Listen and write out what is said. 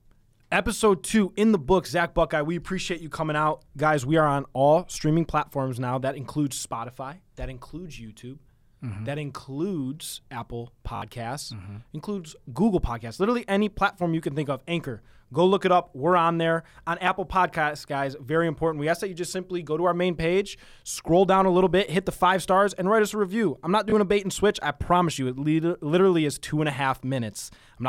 Episode two in the book, Zack Buckeye. We appreciate you coming out. Guys, we are on all streaming platforms now. That includes Spotify, that includes YouTube, Mm-hmm. That includes Apple Podcasts, mm-hmm. includes Google Podcasts, literally any platform you can think of. Anchor, go look it up. We're on there on Apple Podcasts, guys. Very important. We ask that you just simply go to our main page, scroll down a little bit, hit the five stars, and write us a review. I'm not doing a bait and switch. I promise you, it literally is two and a half minutes. I'm